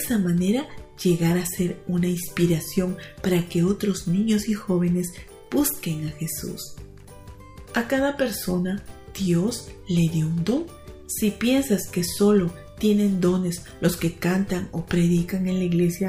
esa manera llegar a ser una inspiración para que otros niños y jóvenes busquen a Jesús. A cada persona Dios le dio un don. Si piensas que solo tienen dones los que cantan o predican en la iglesia,